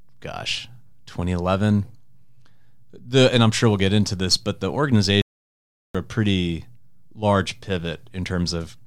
gosh, 2011. The and I'm sure we'll get into this, but the organization a pretty large pivot in terms of